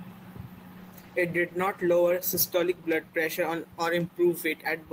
It did not lower systolic blood pressure or improve weight at